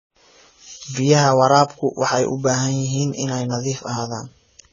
Biyaha waraabku waxay u baahan yihiin inay nadiif ahaadaan.